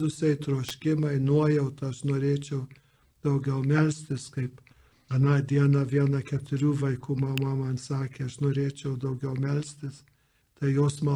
troškimai, nuojauta, aš norėčiau daugiau melstis, kaip aną dieną viena keturių vaikų mama man sakė, aš norėčiau daugiau melstis. Tai jos